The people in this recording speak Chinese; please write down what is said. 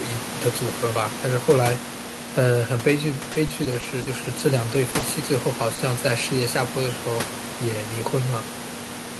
一的组合吧。但是后来，呃，很悲剧悲剧的是，就是这两对夫妻最后好像在事业下坡的时候也离婚了。